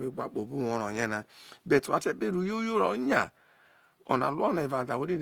gwa kpo obu wo̱ oro̱ ye na but wa be ro yoyo ro̱ ya o̱ne na lu ona eva dha oje̱